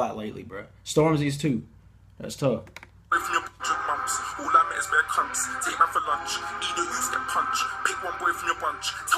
lot lately, bro. Stormzy's too. That's tough. Take man for lunch. Either you punch. Pick one boy from your bunch. Tell